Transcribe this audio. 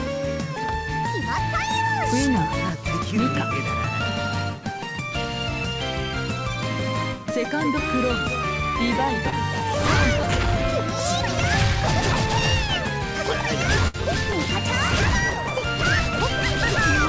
まったよウィナーセカンドクローズディバイド